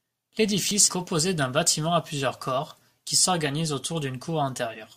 L'édifice composé d'un bâtiment à plusieurs corps qui s'organisent autour d'une cour intérieure.